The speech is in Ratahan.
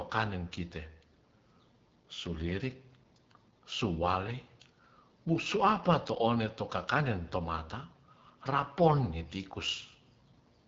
tokanen kite. su lirik, su walei, wo suapa toone to kakanen rumata raponen tikus